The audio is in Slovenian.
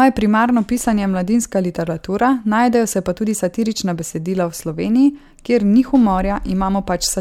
Moje primarno pisanje je mladinska literatura, najdejo se pa tudi satirična besedila, v Sloveniji, kjer ni humorja, imamo pač